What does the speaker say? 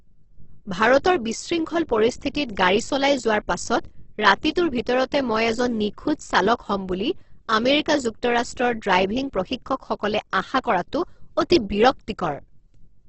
ভাৰতৰ বিশৃংখল পৰিস্থিতিত গাড়ী চলাই যোৱাৰ পাছত ৰাতিটোৰ ভিতৰতে মই এজন নিখুঁত চালক হ'ম বুলি আমেৰিকা যুক্তৰাষ্ট্ৰৰ ড্ৰাইভিং প্ৰশিক্ষকসকলে আশা কৰাটো অতি বিৰক্তিকৰ।